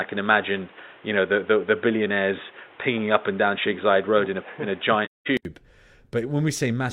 I can imagine, you know, the the, the billionaires pinging up and down Sheikh Zayed Road in a in a giant tube. But when we say mass